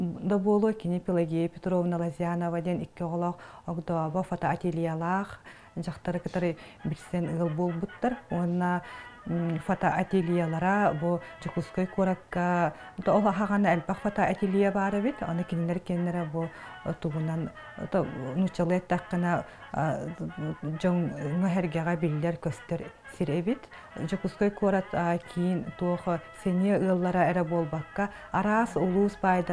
да боло кини Пелагея Петровна Лазянова ден икки олох огдоба фотоательялах жақтары кытары бирсен ыл болбуттар онна фотоательялара бу Чекускай куракка да ол хагана әлбәк фотоателья бары бит аны кинилер кеннере бу тугунан так таккана жоң ңөһәргәгә билләр көстер сиребит жокускай корат кийин туохо сене ыллара эре болбакка араас улуус байдары